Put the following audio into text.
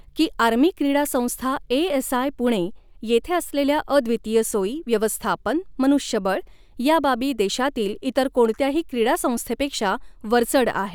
की आर्मी क्रिडा संस्था ए एस आय , पुणे येथे असलेल्या अद्वितिय सोयी, व्यवस्थापन, मनुष्य़बळ या बाबी देशातील इतर कोणत्याही क्रिडासंस्थेपेक्षा वरचढ